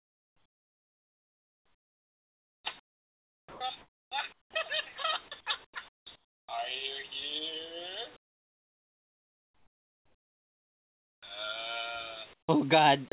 Oh, bro. Are you here? Uh, oh god.